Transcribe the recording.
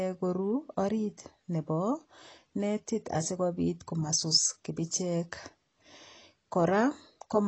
koru orit nebo netit asikobit komasus kibicheek, kora